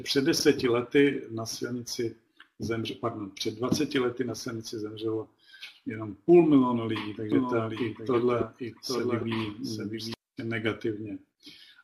před deseti lety na silnici Zemře pardon, před 20 lety na Senici zemřelo jenom půl milionu lidí, takže ta, i tohle se vyvíjí mm, prostě negativně.